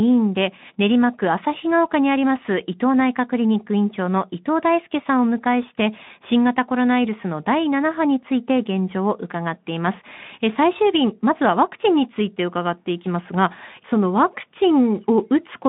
員で練馬区旭ヶ丘にあります伊藤内科クリニック院長の伊藤大輔さんを迎えして新型コロナウイルスの第7波について現状を伺っています。最終日、まずはワクチンについて伺っていきますが、そのワクチンを打つこ